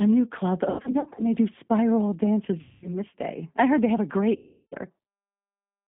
a new club opened up and they do spiral dances Miss Day. I heard they have a great caller.